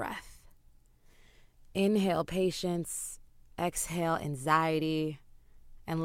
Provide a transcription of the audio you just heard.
breath. Inhale patience, exhale anxiety, and